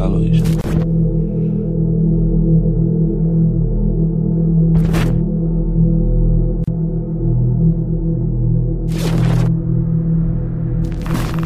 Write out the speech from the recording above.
colors.